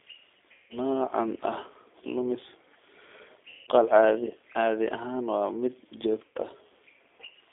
Noocan ah lumis maqal caadi ahaan waa mid joogto ah.